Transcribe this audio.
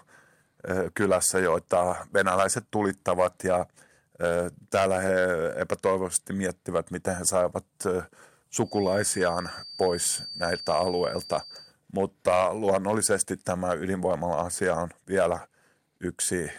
ö, kylässä, joita venäläiset tulittavat ja ö, täällä he epätoivoisesti miettivät, miten he saavat ö, sukulaisiaan pois näiltä alueilta. Mutta luonnollisesti tämä ydinvoimala-asia on vielä – yksi